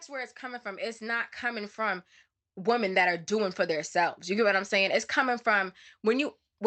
where it's coming from it's not coming from women that are doing for themselves you get what i'm saying it's coming from when you we're